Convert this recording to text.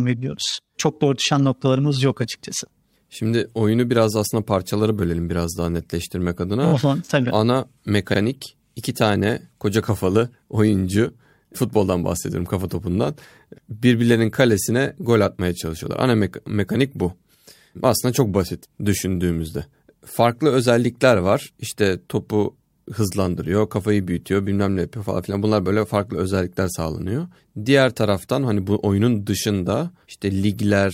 ediyoruz. Çok da örtüşen noktalarımız yok açıkçası. Şimdi oyunu biraz aslında parçalara bölelim biraz daha netleştirmek adına. Olan, tabii. Ana mekanik iki tane koca kafalı oyuncu futboldan bahsediyorum kafa topundan. Birbirlerinin kalesine gol atmaya çalışıyorlar. Ana me- mekanik bu. Aslında çok basit düşündüğümüzde. Farklı özellikler var. İşte topu hızlandırıyor, kafayı büyütüyor, bilmem ne yapıyor falan filan. Bunlar böyle farklı özellikler sağlanıyor. Diğer taraftan hani bu oyunun dışında işte ligler,